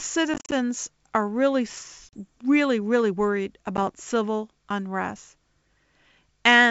citizens are really, really, really worried about civil unrest. And,